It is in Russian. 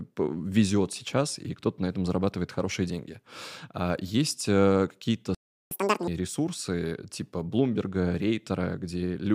везет сейчас, и кто-то на этом зарабатывает хорошие деньги. А есть какие-то стандартные ресурсы, типа Блумберга, Рейтера, где